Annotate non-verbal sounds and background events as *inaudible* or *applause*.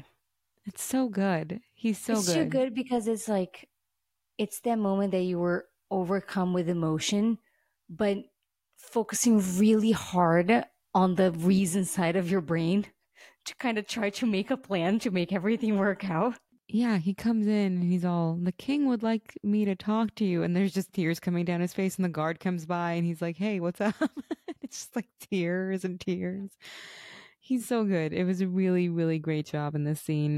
It's so good. He's so it's good. too good because it's like, it's that moment that you were overcome with emotion, but focusing really hard on the reason side of your brain to kind of try to make a plan to make everything work out yeah, he comes in and he's all, the king would like me to talk to you. And there's just tears coming down his face. And the guard comes by and he's like, hey, what's up? *laughs* it's just like tears and tears. He's so good. It was a really, really great job in this scene,